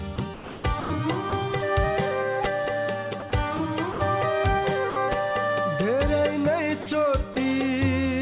धेरै नै चोटी